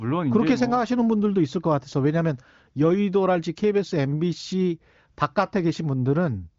물론 그렇게 뭐 생각하시는 분들도 있을 것 같아서 왜냐하면 여의도랄지 KBS, MBC 바깥에 계신 분들은